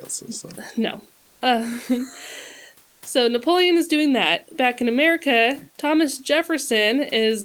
system. No. Uh, so Napoleon is doing that. Back in America, Thomas Jefferson is